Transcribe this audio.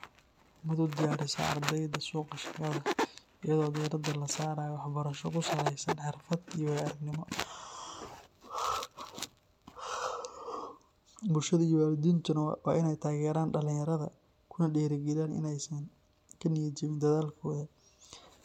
mid u diyaarisa ardayda suuqa shaqada, iyadoo diiradda la saarayo waxbarasho ku saleysan xirfad iyo waayo-aragnimo. Bulshada iyo waalidiintuna waa in ay taageeraan dhalinyarada, kuna dhiirrigeliyaan in aysan ka niyad jabin dadaalkooda.